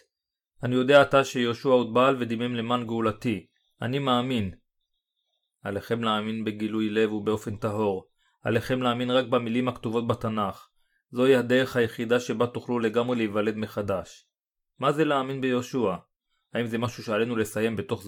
אני יודע עתה שיהושע עוד בעל ודימם למען גאולתי. אני מאמין. עליכם להאמין בגילוי לב ובאופן טהור. עליכם להאמין רק במילים הכתובות בתנ"ך. זוהי הדרך היחידה שבה תוכלו לגמרי להיוולד מחדש. מה זה להאמין ביהושע? האם זה משהו שעלינו לסיים בתוך